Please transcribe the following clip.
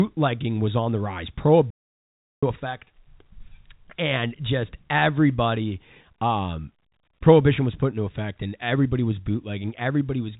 bootlegging was on the rise. Prohibition into effect, and just everybody. Um, prohibition was put into effect, and everybody was bootlegging. Everybody was